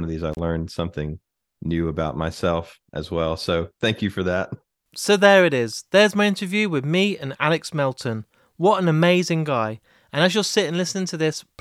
of these, I learn something new about myself as well. So thank you for that. So there it is. There's my interview with me and Alex Melton. What an amazing guy. And as you're sitting listening to this,